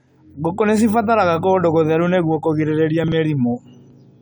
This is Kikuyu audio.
Ngũku nĩcibataraga kũndũ gũtheru nĩguo kũgirĩrĩria mĩrimũ.